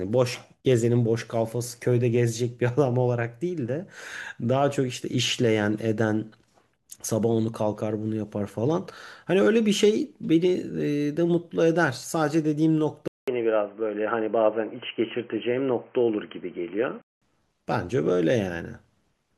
hani boş gezenin boş kalfası köyde gezecek bir adam olarak değil de daha çok işte işleyen eden sabah onu kalkar bunu yapar falan. Hani öyle bir şey beni e, de mutlu eder. Sadece dediğim nokta beni biraz böyle hani bazen iç geçirteceğim nokta olur gibi geliyor. Bence böyle yani.